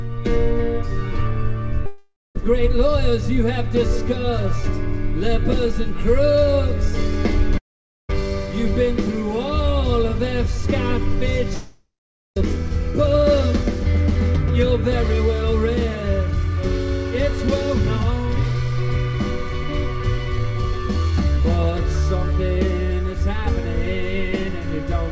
With great lawyers you have discussed lepers and crooks. You've been through all of F. Scott Fitzgerald's books. You're very well